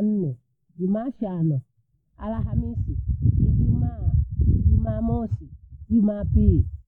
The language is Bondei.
jumaatano, alhamisi, ijumaa, jumamosi, jumapili.